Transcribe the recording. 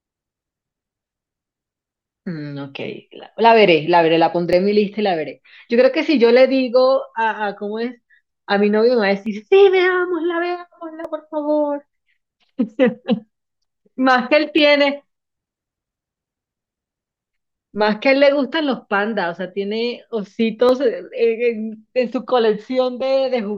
Mm, ok, la, la veré, la veré, la pondré en mi lista y la veré. Yo creo que si yo le digo a, a ¿cómo es? A mi novio me va a decir, sí, veámosla, veámosla, por favor. Más que él tiene. Más que a él le gustan los pandas, o sea, tiene ositos eh, en, en su colección de, de